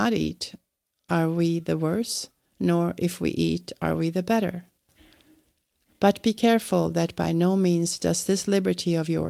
eat, are we the worse, nor if we eat, are we the better. But be careful that by no means does this liberty of yours